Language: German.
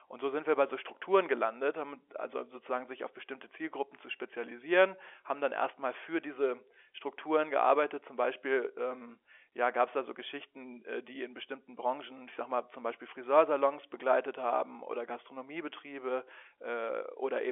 Und so sind wir bei so Strukturen gelandet, haben also sozusagen sich auf bestimmte Zielgruppen zu spezialisieren, haben dann erstmal für diese Strukturen gearbeitet. Zum Beispiel ähm, ja, gab es da so Geschichten, äh, die in bestimmten Branchen, ich sag mal zum Beispiel Friseursalons begleitet haben oder Gastronomiebetriebe äh, oder eben